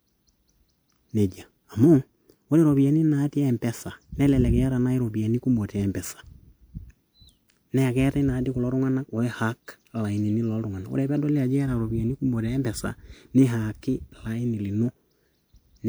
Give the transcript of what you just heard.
nejia amu ore iropiyiani naatii empesa nelelek iyata nai iropiyiani kumok te mpesa nee keetae naa dii kulo tunganak oi hack ilainini loo ntunganak ore pee edoli ajo iyata iropiyiani kumok te mpesa nihaaki ilo aini lino